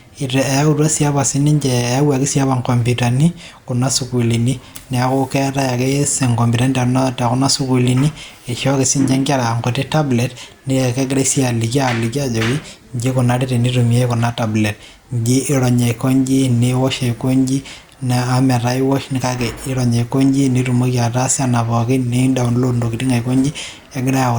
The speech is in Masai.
eyautua naa apa sininche eyawuaki sii apa inkompitani Kuna sukulini neeku keetae ake inkompiutani too kuna sukulini eishooki sinye inkera tablet naa kegirai sii aliki aajoki iji eikunari teneitumiai kuna tablet iji irony aikonji niwosh aiko inji neeta metaa iwosh iirrony aikoji nitumoki ataasa ena pookin nei download intokiting' aiko inji kegirai